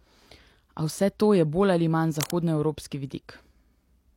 A vse to je bolj ali manj zahodnoevropski vidik.